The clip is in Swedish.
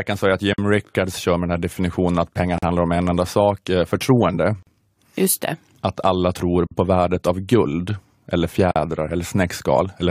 veckan sa jag att Jim Rickards kör med den här definitionen att pengar handlar om en enda sak, eh, förtroende. Just det. Att alla tror på värdet av guld eller fjädrar eller snäckskal eller